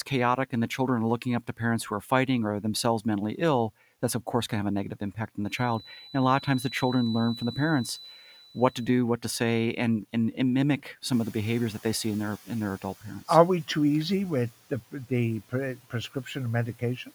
chaotic and the children are looking up to parents who are fighting or are themselves mentally ill, that's of course going to have a negative impact on the child. And a lot of times the children learn from the parents what to do, what to say, and, and, and, mimic some of the behaviors that they see in their in their adult parents. Are we too easy with the the pre- prescription of medications?